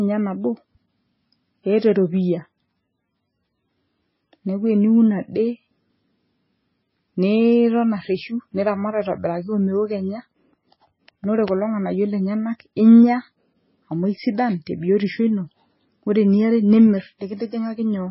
inye nabo eeta eropiyia neeku eniun ade niiton arreshu niramat aitobiraki omeo kenya nare kulo ng'anayio lenyenak inya amu aisidan te biotisho ino ore eniare nimirr nikintijing'aki nyoo